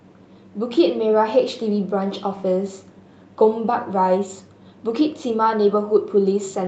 Bukit Merah H D B Branch Office Gombak Rise Bukit Timah Neighbourhood Police